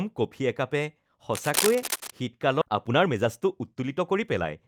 coffee একাপে সঁচাকৈয়ে শীতকালৰ আপোনাৰ মেজাজটো উত্তোলিত কৰি পেলাই,